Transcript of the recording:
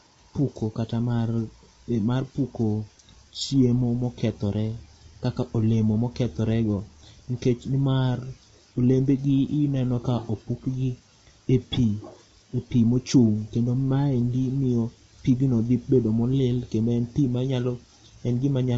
puko kata mar, mar puko chiemo mokethore kaka olemo mokethore go. Nikech nimar olembegi ineno ka opukgi e pii ,e pii mochung kendo maendi miyo pigno dhi bedo molil, kendo en pii manyalo, en pii manyalo